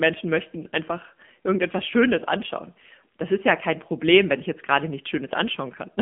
Menschen möchten einfach irgendetwas Schönes anschauen das ist ja kein Problem, wenn ich jetzt gerade nichts Schönes anschauen kann.